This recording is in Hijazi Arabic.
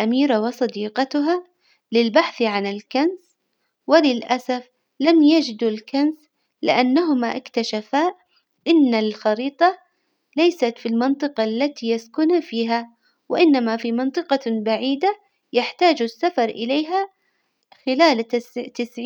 الأميرة وصديقتها للبحث عن الكنز، وللأسف لم يجدوا الكنز، لأنهما إكتشفا إن الخريطة ليست في المنطقة التي يسكنوا فيها، وإنما في منطقة بعيدة يحتاج السفر إليها خلال تس- تسعين